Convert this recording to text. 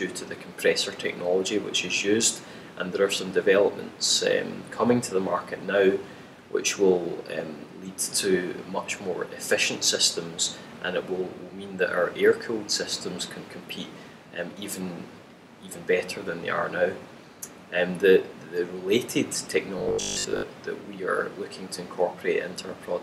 due to the compressor technology which is used, and there are some developments um, coming to the market now which will um, lead to much more efficient systems, and it will, mean that our air cooled systems can compete um, even, even better than they are now. Um, the, the related technologies that, that we are looking to incorporate into our